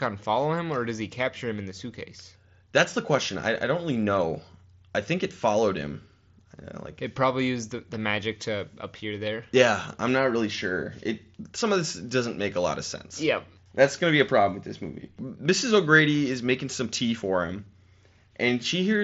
follow him or does he capture him in the suitcase? That's the question. I, I don't really know. I think it followed him. like it probably used the, the magic to appear there. Yeah, I'm not really sure. It some of this doesn't make a lot of sense. Yeah, that's going to be a problem with this movie. Mrs. O'Grady is making some tea for him, and she hears